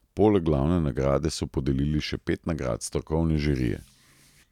Poleg glavne nagrade so podelili še pet nagrad strokovne žirije.